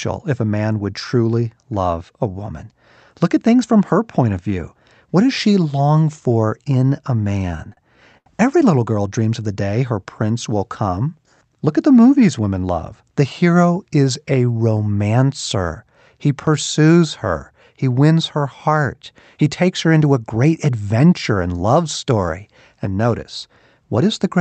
if a man would truly love a woman. Look at things from her point of view. What does she long for in a man? Every little girl dreams of the day her prince will come. Look at the movies women love. The hero is a romancer. He pursues her. He wins her heart. He takes her into a great adventure and love story. And notice, what is the